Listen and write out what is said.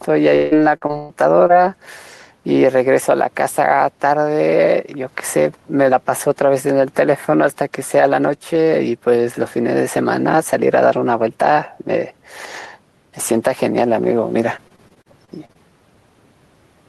estoy ahí en la computadora y regreso a la casa tarde, yo qué sé, me la paso otra vez en el teléfono hasta que sea la noche y pues los fines de semana salir a dar una vuelta me, me sienta genial, amigo, mira.